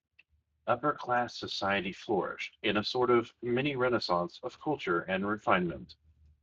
Upper class society flourished in a sort of mini-Renaissance of culture and refinement.